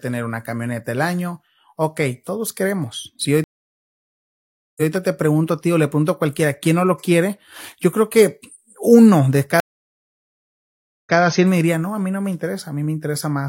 tener una camioneta el año. Ok, todos queremos. Si ahorita te pregunto a ti o le pregunto a cualquiera, ¿quién no lo quiere? Yo creo que uno de cada 100 me diría, no, a mí no me interesa, a mí me interesa más